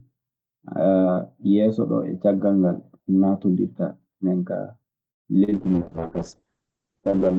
aa yeeso ɗoo e caggal ngal naatondirtaa. Ndeen kaa leltinaa faa gaasa. Caggal